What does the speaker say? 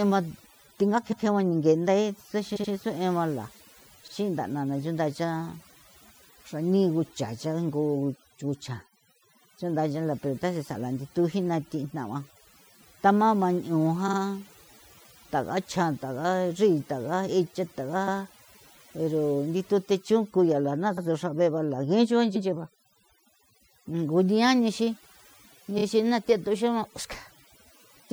ba thingakji ba ningee nthe tse xi sue'e ba la xi ntha na na chunda chaa xra ni gucha'a cha ngu chjucha chunda ya la pero tha si sala nthi thu jina thi jnagua tamama niu ja thaga cha taga nchri taga icha taga ero nchi thu the cho ko ya lana se xra be'e ba la gencho nche ba nixin inchi ba gunia nixi nixi na thethuxion o sca